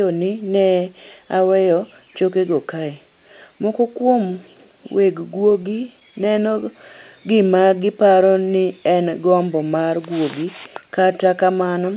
ni ne aweyo chokegi kae" Moko kuom weg guogi neno gima giparo ni en gombo mar guogi, kata kamano,